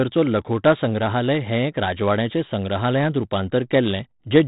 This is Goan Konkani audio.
लखोटा संग्रहालय हें एक राजवाड्याचें संग्रहालयांत रुपांतर केल्लें, जें